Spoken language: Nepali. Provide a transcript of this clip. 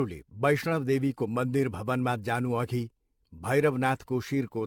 वैष्णवदेवीको मन्दिर भवनमा जानुअघि भैरवनाथको शिरको